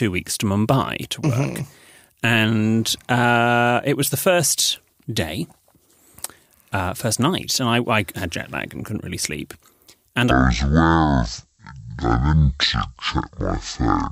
two weeks to Mumbai to work, mm-hmm. and uh, it was the first day, uh, first night, and I, I had jet lag and couldn't really sleep, and I was aware of. I then to check my phone.